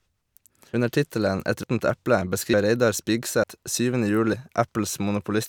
Under tittelen "Et råttent eple" beskriver Reidar Spigseth 7. juli Apples monopolistiske